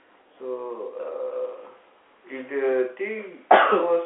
so uh if the thing goes